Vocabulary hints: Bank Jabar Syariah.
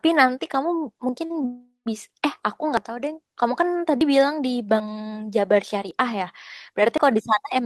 nanti kamu mungkin bisa, eh aku nggak tahu deh. Kamu kan tadi bilang di Bank Jabar Syariah ya. Berarti kalau di sana emang